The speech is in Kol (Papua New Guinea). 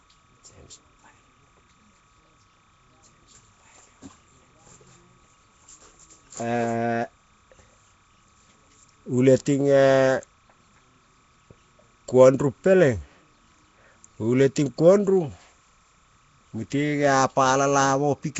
ule tinge kuondrung peleng, ule ting kuondrrung mute gea pala lamo pikel